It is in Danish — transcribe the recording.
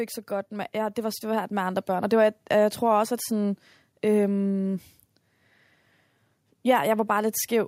ikke så godt med... Jeg, det var svært med andre børn, og det var, jeg, jeg tror også, at sådan... Øhm, ja, jeg var bare lidt skæv